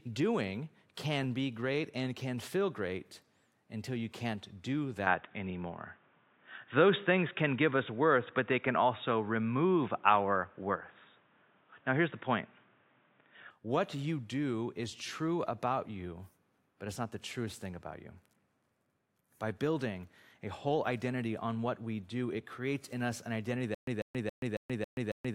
doing can be great and can feel great until you can't do that anymore. Those things can give us worth, but they can also remove our worth. Now, here's the point what you do is true about you, but it's not the truest thing about you. By building a whole identity on what we do, it creates in us an identity that